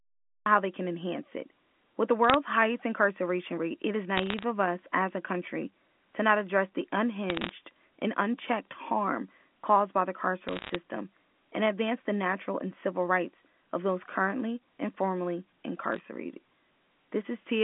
how they can enhance it? With the world's highest incarceration rate, it is naive of us as a country to not address the unhinged and unchecked harm caused by the carceral system and advance the natural and civil rights of those currently and formerly incarcerated. This is Tia